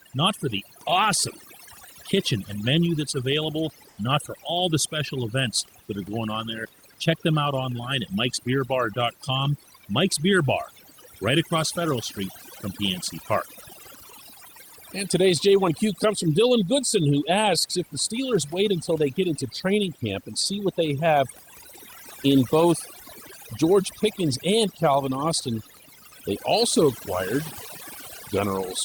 not for the awesome kitchen and menu that's available, not for all the special events that are going on there. Check them out online at mikesbeerbar.com. Mike's Beer Bar, right across Federal Street from PNC Park. And today's J1Q comes from Dylan Goodson, who asks if the Steelers wait until they get into training camp and see what they have in both George Pickens and Calvin Austin. They also acquired Gunnar